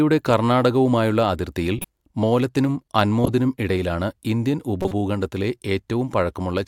കർണാടകവുമായുള്ള അതിർത്തിയിൽ, മോലത്തിനും അൻമോദിനും ഇടയിലാണ് ഇന്ത്യൻ ഉപഭൂഖണ്ഡത്തിലെ ഏറ്റവും പഴക്കമുള്ള